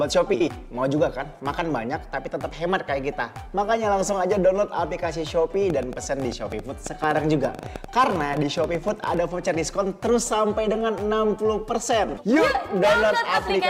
Shopee, mau juga kan makan banyak tapi tetap hemat kayak kita? Makanya langsung aja download aplikasi Shopee dan pesan di Shopee Food sekarang juga. Karena di Shopee Food ada voucher diskon terus sampai dengan 60%. Yuk, download, aplikasi,